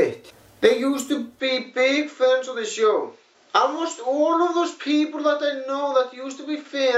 it. They used to be big fans of the show. Almost all of those people that I know that used to be fans